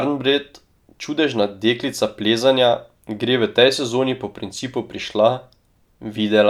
Garnbret, čudežna deklica plezanja, gre v tej sezoni po principu prišla, videla,